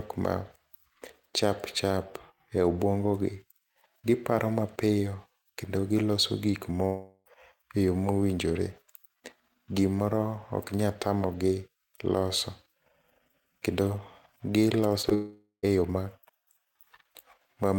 jokma chap chap e obuongogi. Giparo mapiyo kendo giloso gikmoko e yo mowinjore. Gimoro oknyalo tamogi loso, kendo gilosogi e yo